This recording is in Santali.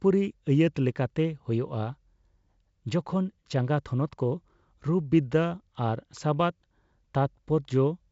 ᱯᱩᱨᱟᱹᱯᱩᱨᱤ ᱟᱹᱭᱟᱹᱛ ᱞᱮᱠᱟᱛᱮ ᱦᱳᱭᱳᱜᱼᱟ, ᱡᱚᱠᱷᱚᱱ ᱪᱟᱸᱜᱟᱼᱛᱷᱚᱱᱚᱛ ᱠᱚ ᱨᱩᱯᱵᱤᱫᱽᱫᱟ ᱟᱨ ᱥᱟᱵᱟᱫᱽ ᱛᱟᱛᱯᱚᱡᱚ